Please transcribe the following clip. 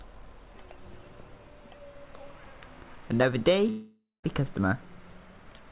Another day, customer.